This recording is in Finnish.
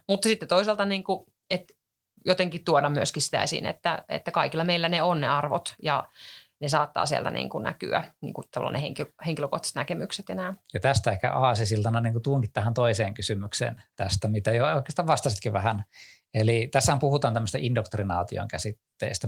Mutta sitten toisaalta niin kuin, että jotenkin tuoda myöskin sitä esiin, että, että kaikilla meillä ne on ne arvot ja ne niin saattaa sieltä niin kuin näkyä niin kuin tavallaan ne henkil- henkilökohtaiset näkemykset ja nämä. Ja tästä ehkä aasisiltana niin tuunkin tähän toiseen kysymykseen tästä, mitä jo oikeastaan vastasitkin vähän. Eli tässä puhutaan tämmöistä indoktrinaation käsitteestä